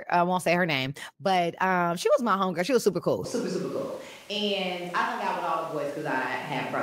I won't say her name, but um she was my homegirl. She was super cool, super, super cool. And I hung out with all the boys because I had